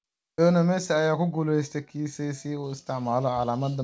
Lionel Messi ayaa ku guuleystay kiiska si uu u isticmaalo calaamadda